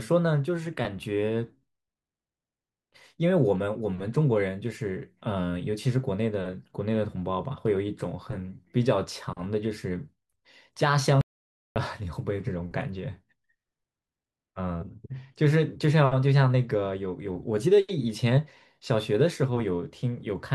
说呢，就是感觉。因为我们我们中国人就是，嗯、尤其是国内的国内的同胞吧，会有一种很比较强的，就是家乡道你会不会有这种感觉，嗯，就是就像就像那个有有，我记得以前小学的时候有听有看